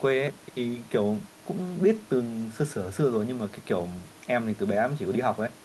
quê ấy thì kiểu cũng biết từ xưa xưa xưa rồi nhưng mà cái kiểu em thì từ bé em chỉ có đi học ấy